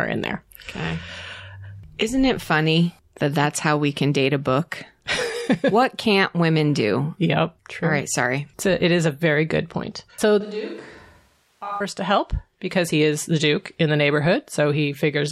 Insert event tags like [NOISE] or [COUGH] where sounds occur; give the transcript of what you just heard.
in there. Okay. Isn't it funny that that's how we can date a book? [LAUGHS] what can't women do? Yep. True. All right. Sorry. It's a, it is a very good point. So the Duke offers to help because he is the Duke in the neighborhood. So he figures,